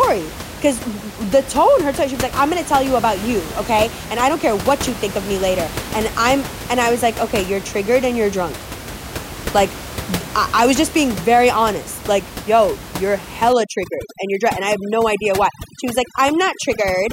story because the tone her tone she was like i'm gonna tell you about you okay and i don't care what you think of me later and i'm and i was like okay you're triggered and you're drunk like I, was just being very honest like yo you're hella triggered and you're drunk and i have no idea why she was like i'm not triggered